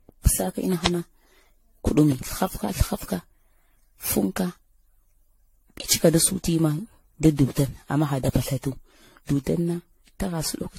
pasaka inahana kudumi slhafka slhafka funka ɓəts kada su t ima da dota amma ha da pəslatu do daɗ na təghasɗoko